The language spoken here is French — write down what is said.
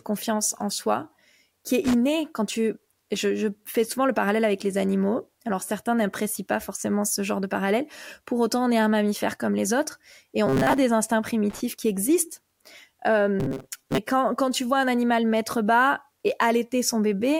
confiance en soi qui est innée quand tu. Je, fais souvent le parallèle avec les animaux. Alors certains n'apprécient pas forcément ce genre de parallèle. Pour autant, on est un mammifère comme les autres et on a des instincts primitifs qui existent. Euh, mais quand, quand tu vois un animal mettre bas et allaiter son bébé,